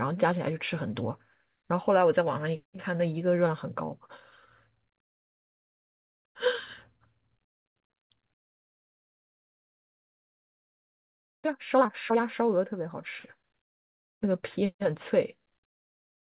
后加起来就吃很多，然后后来我在网上一看，那一个热量很高。对啊，烧腊、烧鸭、烧鹅特别好吃，那个皮很脆